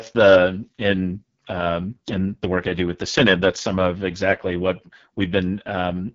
the in um, in the work I do with the synod, that's some of exactly what we've been um,